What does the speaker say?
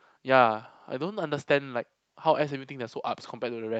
ya I don't understand like how S_M_U think they are so ups compared to the